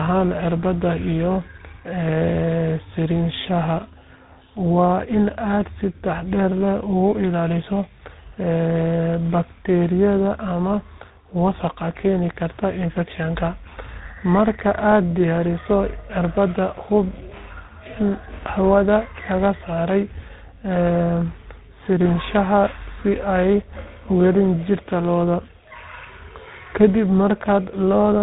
ahaan irbadda iyo sirinshaha. Waa in aad si taxaddar leh uga ilaalisaa bakteeriyada ama wasakhda keeni karta infekshan. Marka aad diyaariso irbadda, hubi in hawada laga saaray sirinshaha si aanay u gelin jirka lo’da. Ka dib markaad lo’da